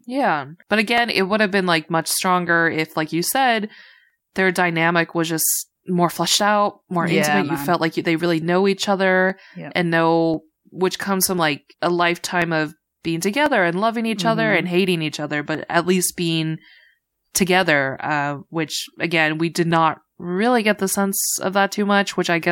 Yeah, but again, it would have been like much stronger if, like you said, their dynamic was just more fleshed out, more yeah, intimate. Man. You felt like you, they really know each other and know, which comes from like a lifetime of being together and loving each mm-hmm. other and hating each other, but at least being together. Uh, which again, we did not really get the sense of that too much, which I guess